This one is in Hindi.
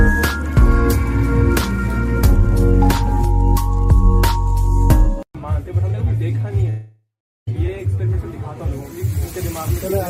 दिखा नहीं है ये एक्सपेरिमेंट दिखाता हूँ उनके दिमाग में चलो